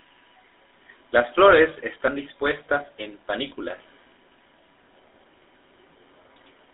Las flores están dispuestas en panículas.